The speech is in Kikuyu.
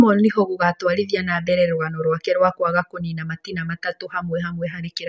Morinho gũgatwarithia na mbere rũgano rwake rwa kwaga kũnina matĩna matatũ hamwe hamwe harĩ